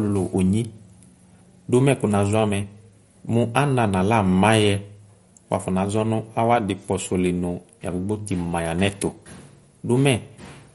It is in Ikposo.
ɔlʋlʋ onyi dʋmɛ kʋ mazɔ amɛ mʋ ana nala amayɛ wafɔ nazɔ wʋ awʋadi ikpɔsɔle nʋ ya gbʋgbɔ tsima yanɛtʋ dʋmɛ